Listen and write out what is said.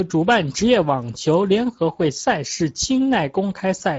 主办职业网球联合会赛事清奈公开赛